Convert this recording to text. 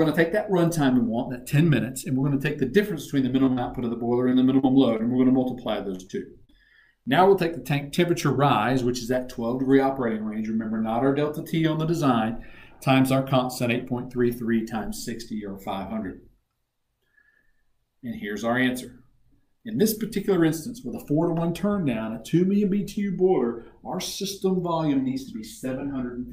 going to take that runtime we want, that 10 minutes, and we're going to take the difference between the minimum output of the boiler and the minimum load, and we're going to multiply those two. Now we'll take the tank temperature rise, which is that 12 degree operating range, remember not our delta T on the design, times our constant 8.33 times 60 or 500. And here's our answer. In this particular instance, with a 4 to 1 turn down, a 2 million BTU boiler, our system volume needs to be 750